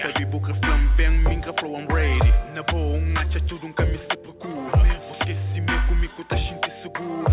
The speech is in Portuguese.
sabibukre flambeng mingra flow amredi tudo ungatsha tudu se Esqueci comigo, tá tashinki